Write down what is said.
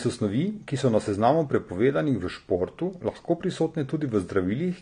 so snovi, ki so na seznamu prepovedanih v športu, lahko prisotne tudi v zdravilih,